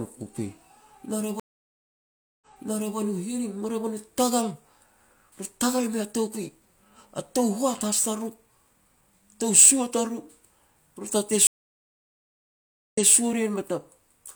u kukui, na revan u hiring na revan u tagal, i tagal mei a toukui. A tou hoat has tariru, tou sua tariru, ru tatei suar ien bet na